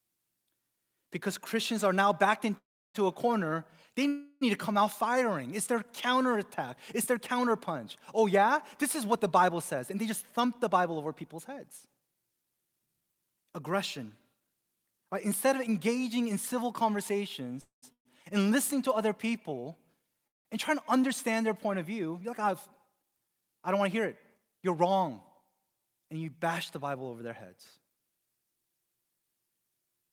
Because Christians are now backed into a corner, they need to come out firing. It's their counterattack, it's their counterpunch. Oh, yeah? This is what the Bible says. And they just thump the Bible over people's heads. Aggression. Right? Instead of engaging in civil conversations and listening to other people and trying to understand their point of view, you're like, I've, I don't want to hear it. You're wrong. And you bash the Bible over their heads.